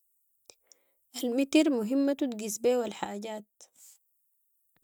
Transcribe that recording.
المتر مهمتو تقيس بيهو الحاجات.